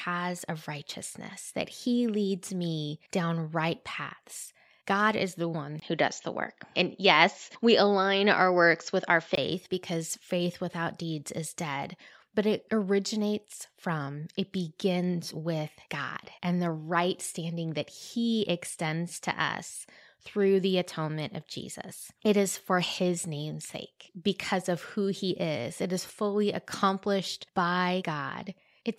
paths of righteousness, that he leads me down right paths. God is the one who does the work. And yes, we align our works with our faith because faith without deeds is dead but it originates from, it begins with God and the right standing that He extends to us through the atonement of Jesus. It is for his name's sake, because of who he is. It is fully accomplished by God. It's